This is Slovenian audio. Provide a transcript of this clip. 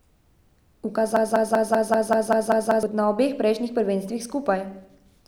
V Kazanu kot na obeh prejšnjih prvenstvih skupaj.